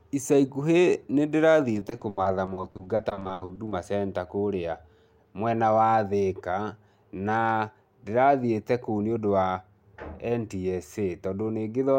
Ica ikuhĩ nĩ ndĩrathiĩte kũmatha motungata ma Huduma Center kũrĩa mwena wa Thĩka, na ndĩrathiĩte kũu nĩ ũndũ wa NTSA tondũ nĩ